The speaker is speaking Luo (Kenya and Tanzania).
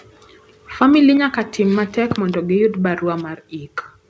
famili nyaka tim matek mondo giyud barua mar ik